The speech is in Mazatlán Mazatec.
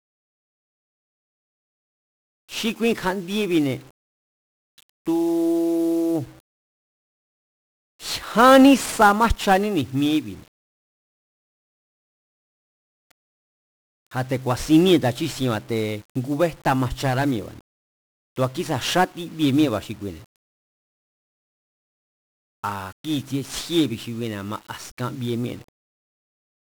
xi kui kja̱ndiebi̱ne̱ tu̱ jyán ní sa májchaní ni̱jmie íbi̱, a̱te̱ ku̱a̱sín míée̱ nda chísienba̱ ngubejta majchará mi̱e̱ba̱ tu̱a kísa̱ xátí bi̱e̱ míée̱ba̱ xi kuine̱ a̱ kíi̱tsie tsjíe i̱bi̱ xi kuine̱ a̱ma a̱skan bie míée̱ne̱,